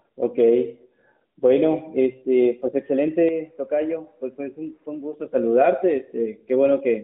Ok, bueno, este, pues excelente, Tocayo, pues fue un, fue un gusto saludarte, este, qué bueno que,